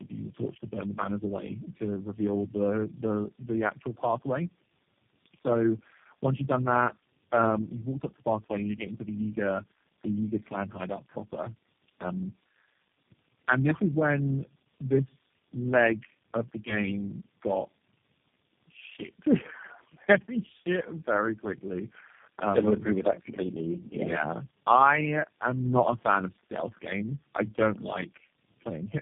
to use a torch to burn the banners away to reveal the the the actual pathway. So once you've done that, um, you walked up the pathway and you get into the Yiga the Yiga clan hideout proper. Um, and this ah. is when this leg of the game got shit. very shit very quickly. Um, Gonna agree with that completely. Yeah. yeah. I am not a fan of stealth games. I don't like playing